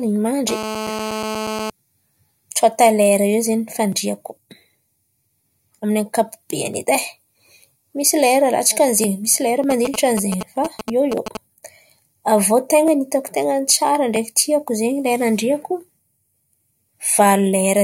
alin̈y mandry, tsôta lera eo zen̈y fandriako amin'ny ankapobeany edy e, misy lera latsakan'izay misy lera mandilatran'izay fa eo ho eo. Avy iô ny ten̈a ny hitako tsara ndraiky tiako zain̈y lera handriako valo lera